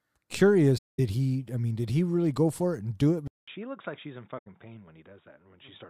curious did he i mean did he really go for it and do it because she looks like she's in fucking pain when he does that and when she mm-hmm. starts